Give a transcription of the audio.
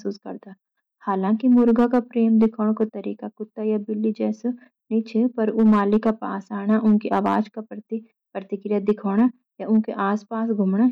करदा। हालाँकि, मुर्गे का प्रेम दिखौण का तरीका कुत्ता या बिल्ली जैंसिकु नि च, पर उ मालिक का पास आणा, उनकी आवाज का प्रति प्रतिक्रिया दिखौणा, या उनके आस-पास घूमणा